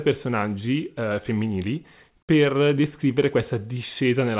personaggi eh, femminili per descrivere questa discesa nella